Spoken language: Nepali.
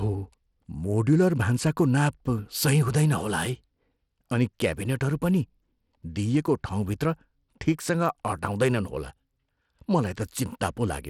मोड्युलर भान्साको नाप सही हुँदैन होला है, अनि क्याबिनेटहरू पनि दिइएको ठाउँभित्र ठिकसँग अँटाउदैनन् होला। मलाई त चिन्ता पो लाग्यो।